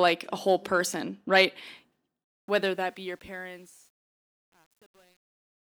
like a whole person right whether that be your parents uh, siblings